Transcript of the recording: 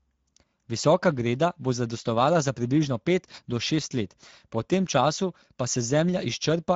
Visoka greda bo zadostovala za približno pet do šest let, po tem času pa se zemlja izčrpa